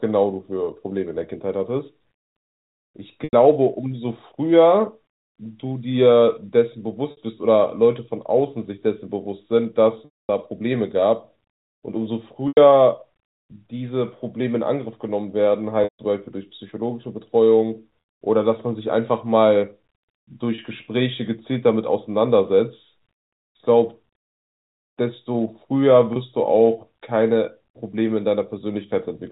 genau du für Probleme in der Kindheit hattest. Ich glaube, umso früher du dir dessen bewusst bist oder Leute von außen sich dessen bewusst sind, dass da Probleme gab und umso früher diese Probleme in Angriff genommen werden, heißt zum Beispiel durch psychologische Betreuung oder dass man sich einfach mal durch Gespräche gezielt damit auseinandersetzt. Ich glaube, desto früher wirst du auch keine Probleme in deiner Persönlichkeitsentwicklung